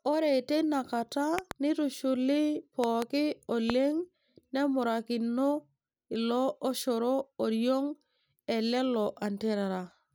Ore teina kata neitushuli pooki oleng nemurakino ilo oshoro oriong' elelo anterera.